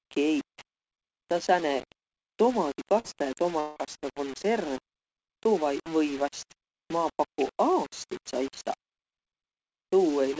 tiiäki-eiq. Taa sääne tomatikastõq, tomadikastmõkonserv, tuu vai või vast ma paku aastit saistaq. Tuu ei